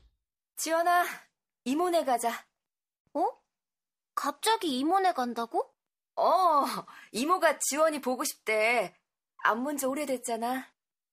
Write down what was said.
지원아, 이모네 가자. 어? 갑자기 이모네 간다고? 어, 이모가 지원이 보고 싶대. 안본지 오래됐잖아.